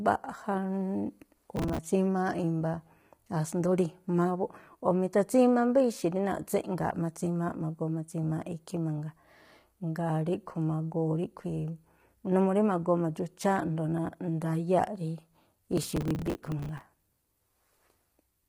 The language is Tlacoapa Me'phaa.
Mbaꞌja o̱ ma̱tsimaaꞌ i̱mba̱ a̱sndo̱o ri̱jma̱a buꞌ, o̱ mi̱tha̱tsima mbá ixi̱ rí náa̱ꞌ tséꞌnga̱a̱ꞌ ma̱tsimaaꞌ, ma̱goo ma̱tsimaaꞌ ikhí mangaa. Jngáa̱ ríꞌkhui̱ ma̱goo ríꞌkhui̱, numuu rí ma̱goo mi̱dxu̱ꞌchááꞌ a̱jndo̱o náa̱ꞌ ndayáa̱ꞌ rí ixi̱ wibi a̱ꞌkhui̱ mangaa.